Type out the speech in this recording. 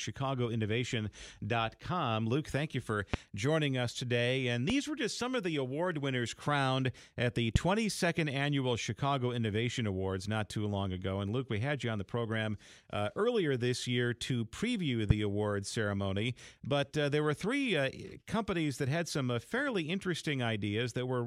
chicagoinnovation.com. Luke, thank you for joining us today. And these were just some of the award winners crowned at the 22nd annual Chicago Innovation Awards not too long ago. And Luke, we had you on the program uh, earlier this year to preview the award ceremony, but uh, there were three uh, companies that had some uh, fairly interesting ideas that were